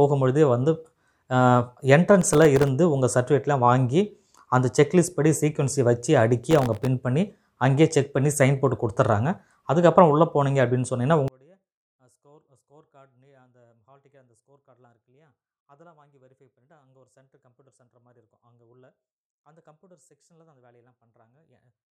போகும்பொழுதே வந்து என்ட்ரன்ஸில் இருந்து உங்கள் சர்டிஃபிகேட்லாம் வாங்கி அந்த செக்லிஸ்ட் படி சீக்வன்சி வச்சு அடுக்கி அவங்க பின் பண்ணி அங்கேயே செக் பண்ணி சைன் போட்டு கொடுத்துட்றாங்க அதுக்கப்புறம் உள்ளே போனீங்க அப்படின்னு சொன்னீங்கன்னா உங்களுடைய ஸ்கோர் ஸ்கோர் கார்டு அந்த ஹால் டிக்கெட் அந்த ஸ்கோர் கார்டெலாம் இருக்கு இல்லையா அதெல்லாம் வாங்கி வெரிஃபை பண்ணிவிட்டு அங்கே ஒரு சென்டர் கம்ப்யூட்டர் சென்டர் மாதிரி இருக்கும் அங்கே உள்ள அந்த கம்ப்யூட்டர் செக்ஷனில் தான் அந்த வேலையெல்லாம் பண்ணுறாங்க